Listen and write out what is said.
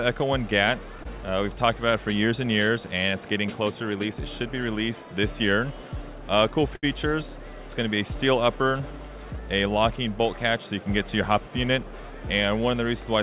the Echo One GAT. Uh, we've talked about it for years and years, and it's getting closer to release. It should be released this year. Uh, cool features: it's going to be a steel upper, a locking bolt catch so you can get to your hop unit. And one of the reasons why